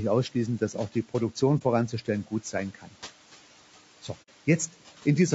nicht ausschließen, dass auch die Produktion voranzustellen gut sein kann. So, jetzt in dieser